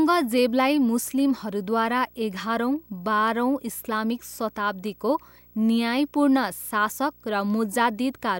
औरङ्गजेबलाई मुस्लिमहरूद्वारा एघारौँ, बाह्रौँ इस्लामिक शताब्दीको न्यायपूर्ण शासक र मुजाद्दिदका